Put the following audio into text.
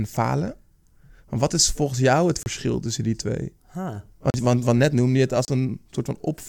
falen. Maar wat is volgens jou het verschil tussen die twee? Want, want, net noemde je het als een soort van